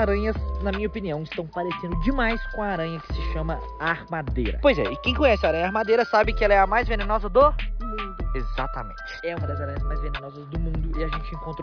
aranhas, na minha opinião, estão parecendo demais com a aranha que se chama armadeira. Pois é, e quem conhece a aranha armadeira sabe que ela é a mais venenosa do mundo. Exatamente. É uma das aranhas mais venenosas do mundo e a gente encontrou